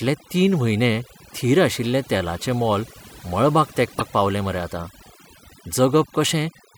तीन म्हयने थीर आशिल्लें तेलाचें मोल मळबाक तेंकपाक पावलें मरे आतां. जगप कशें